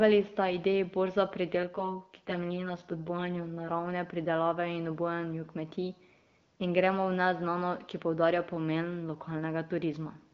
sta ideji Borza pridelkov, ki temelji na spodbujanju naravne pridelave in obujanju kmetij, in Gremo v neznano, ki poudarja pomen lokalnega turizma.